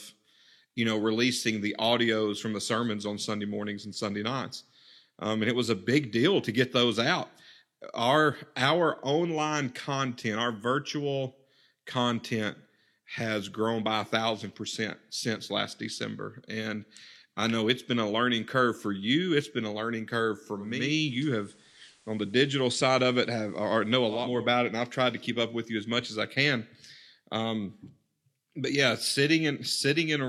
you know, releasing the audios from the sermons on Sunday mornings and Sunday nights. Um, and it was a big deal to get those out. Our our online content, our virtual content has grown by a thousand percent since last December. And I know it's been a learning curve for you. It's been a learning curve for me. You have on the digital side of it have or know a lot more about it, and I've tried to keep up with you as much as I can. Um, but yeah, sitting in sitting in a